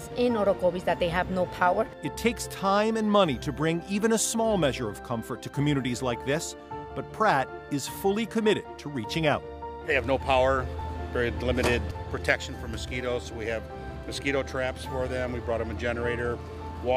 in Orocovis that they have no power. It takes time and money to bring even a small measure of comfort to communities like this, but Pratt is fully committed to reaching out. They have no power, very limited protection for mosquitoes. So we have mosquito traps for them. We brought them a generator,